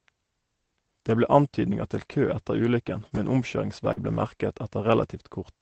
Det ble antydninger til kø etter ulykken, men omkjøringsvei ble merket etter relativt kort